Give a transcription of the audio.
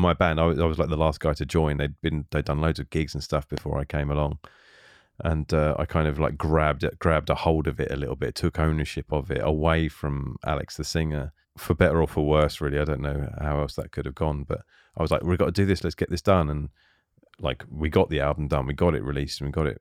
my band I was, I was like the last guy to join they'd been they'd done loads of gigs and stuff before I came along and uh, I kind of like grabbed grabbed a hold of it a little bit, took ownership of it away from Alex the singer, for better or for worse. Really, I don't know how else that could have gone, but I was like, we've got to do this. Let's get this done, and like we got the album done, we got it released, and we got it